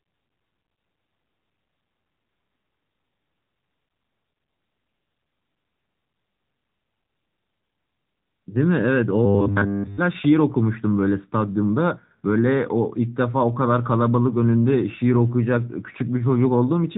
Değil mi? Evet. O ben mesela şiir okumuştum böyle stadyumda. Böyle o ilk defa o kadar kalabalık önünde şiir okuyacak küçük bir çocuk olduğum için